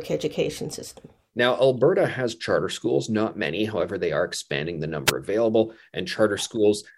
education system. Now, Alberta has charter schools, not many. However, they are expanding the number available, and charter schools